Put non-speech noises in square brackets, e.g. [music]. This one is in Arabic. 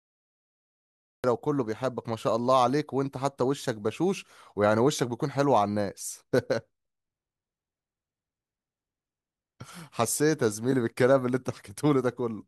وكله بيحبك ما شاء الله عليك وانت حتى وشك بشوش ويعني وشك بيكون حلو على الناس [laughs] حسيت يا زميلي بالكلام اللي انت حكيته لي ده كله